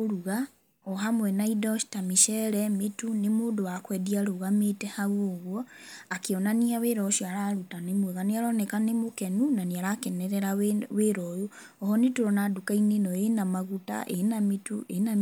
kũruga o hamwe na indo ta mĩceere, mĩtu. Nĩ mũndũ wa kwendia arũgamĩte hau ũguo akĩonania wĩra ũcio araruta nĩ mwega. Nĩ aroneka nĩ mũkenu na nĩ arakenerera wĩra ũyũ.O ho nĩ tuona nduka ĩno ĩna maguta, ĩna mĩtu, ĩna